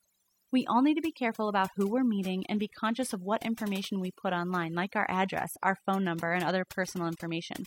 We all need to be careful about who we're meeting and be conscious of what information we put online, like our address, our phone number, and other personal information.